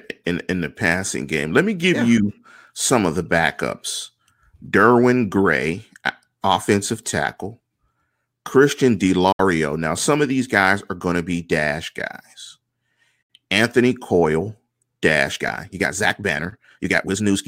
in, in the passing game. Let me give yeah. you some of the backups. Derwin Gray, offensive tackle. Christian DiLauro. Now, some of these guys are going to be dash guys. Anthony Coyle, dash guy. You got Zach Banner. You got Wisniewski,